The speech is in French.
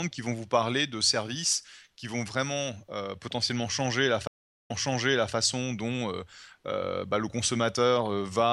qui vont vous parler de services qui vont vraiment potentiellement changer la façon dont bah, le consommateur va